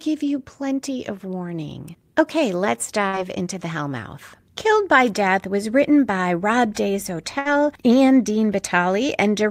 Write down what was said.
give you plenty of warning. Okay, let's dive into the Hellmouth. Killed by Death was written by Rob Des Hotel and Dean Batali and